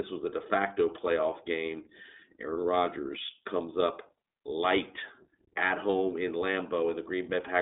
this was a de facto playoff game. Aaron Rodgers comes up light at home in Lambeau, and the Green Bay